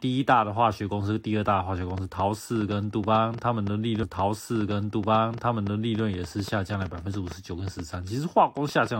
第一大的化学公司、第二大化学公司陶氏跟杜邦，他们的利润也是下降了百分之五十九跟十三，其实化工下降